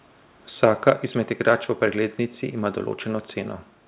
Vsaka izmed igrač v preglednici ima določeno ceno.